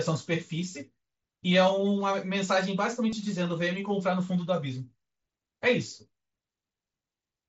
à superfície e é uma mensagem basicamente dizendo venha me encontrar no fundo do abismo. É isso.